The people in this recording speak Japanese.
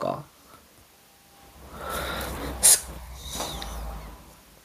か。